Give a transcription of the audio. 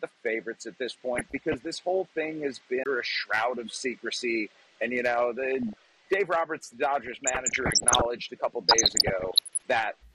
the favorites at this point because this whole thing has been under a shroud of secrecy. And, you know, the, Dave Roberts, the Dodgers manager, acknowledged a couple days ago that